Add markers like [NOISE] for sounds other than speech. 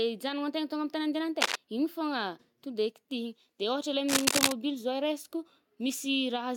ijanogna antegna tônga amy tagny andihagnan-tegna, igny fôgna ah [NOISE] to de kitihy. De ôhatra le amin’ny tômôbily zoe resiko misy raha